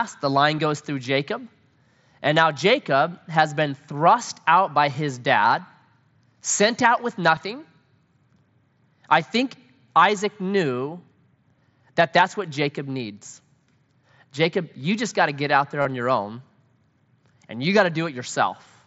the line goes through Jacob. And now Jacob has been thrust out by his dad, sent out with nothing. I think Isaac knew that that's what Jacob needs. Jacob, you just got to get out there on your own and you got to do it yourself.